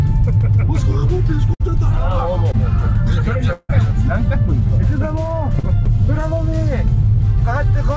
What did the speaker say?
もしこれ持ってるしこったああもうもう何回も言ってたもブラボー